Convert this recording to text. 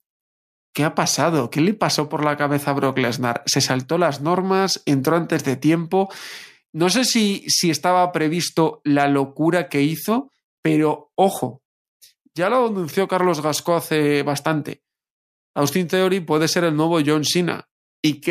¿Qué ha pasado? ¿Qué le pasó por la cabeza a Brock Lesnar? Se saltó las normas, entró antes de tiempo. No sé si, si estaba previsto la locura que hizo, pero ojo, ya lo anunció Carlos Gasco hace bastante. Austin Theory puede ser el nuevo John Cena y